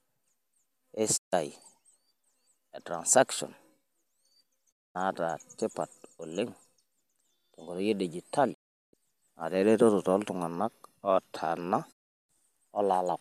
esiai etransaction naata tipaat dupoto oleng tenkoitoi edigitali otlunganak olootaana oloolakua